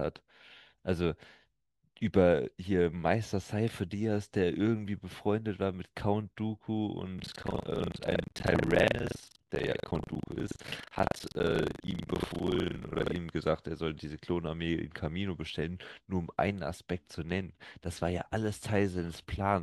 hat. Also über hier Meister Seife Diaz, der irgendwie befreundet war mit Count Dooku und, Count- äh, und ein Tyrannis, der ja Count Dooku ist, hat äh, ihm befohlen oder ihm gesagt, er soll diese Klonarmee in Kamino bestellen, nur um einen Aspekt zu nennen. Das war ja alles Teil seines Plans,